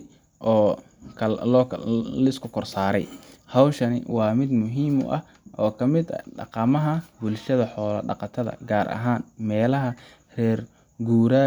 oo loo kala saaray. Hawshan waa mid muhiim ah oo ka mid ah dhaqamada bulshada xoolo dhaqatada, gaar ahaan meelaha reer guuraaga